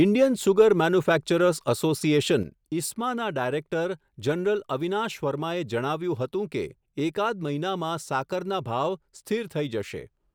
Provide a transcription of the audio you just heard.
Indian sugar manufacturers association, ISMA ના director general Avinash વર્માએ જણાવ્યું હતું કે, એકાદ મહિનામાં સાકરના ભાવ સ્થિર થઈ જશે.